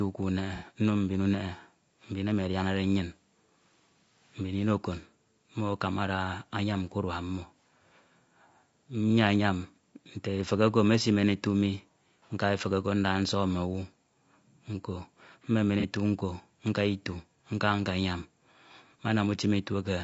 k'uneghe no mbin uneghe mbin emi eduñde mi ediana nnyin mbin mokon, mmo ada akamba anyam k'urua mmo. Nyanyam note efik oko mesimen etu mi nda nsọk mm owu mesimen etu mi nda nka itu nka nkanyan mana utim etu eke